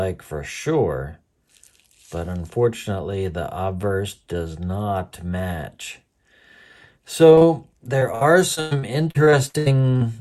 like for sure but unfortunately the obverse does not match. So there are some interesting